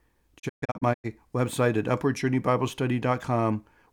Check out my website at upwardjourneybiblestudy.com